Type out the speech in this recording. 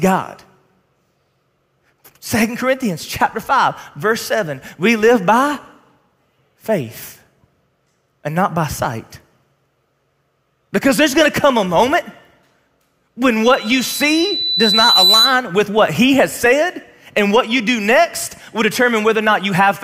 God. Second Corinthians chapter 5, verse 7. We live by faith and not by sight. Because there's going to come a moment when what you see does not align with what he has said, and what you do next will determine whether or not you have